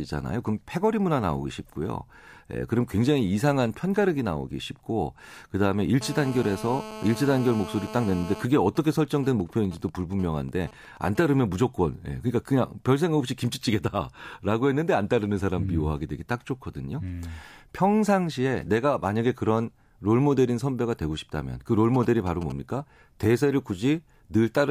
그럼 패거리 문화 나오기 쉽고요. 예, 그럼 굉장히 이상한 편가르기 나오기 쉽고 그다음에 일치단결에서 일치단결 목소리 딱 냈는데 그게 어떻게 설정된 목표인지도 불분명한데 안 따르면 무조건 예, 그러니까 그냥 별 생각 없이 김치찌개다라고 했는데 안 따르는 사람 음. 미워하게 되기 딱 좋거든요. 음. 평상시에 내가 만약에 그런 롤모델인 선배가 되고 싶다면 그 롤모델이 바로 뭡니까? 대세를 굳이 늘 따르지